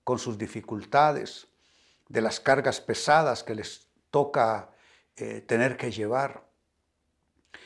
con sus dificultades, de las cargas pesadas que les toca eh, tener que llevar.